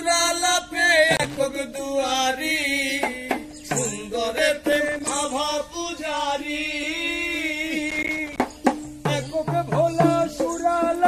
সুরালাপে একক দুয়ারি